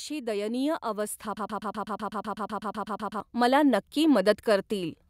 अशी दयनीय अवस्था मला नक्की मदत करतील.